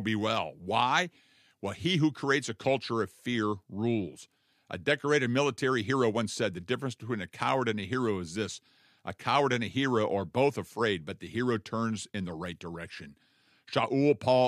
be well. Why? Well, he who creates a culture of fear rules. A decorated military hero once said the difference between a coward and a hero is this a coward and a hero are both afraid, but the hero turns in the right direction. Shaul Paul